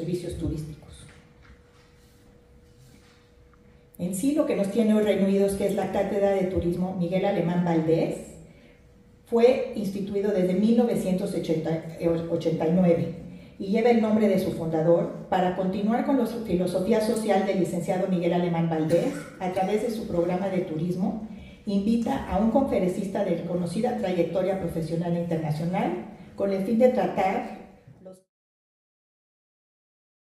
servicios turísticos. En sí, lo que nos tiene hoy reunidos, que es la Cátedra de Turismo Miguel Alemán Valdés, fue instituido desde 1989 y lleva el nombre de su fundador, para continuar con la filosofía social del licenciado Miguel Alemán Valdés, a través de su programa de turismo, invita a un conferencista de reconocida trayectoria profesional e internacional con el fin de tratar los temas más diversos y coyunturales